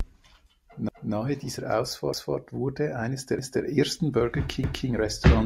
Nahe dieser Ausfahrt wurde eines der ersten Burger-King-Restaurants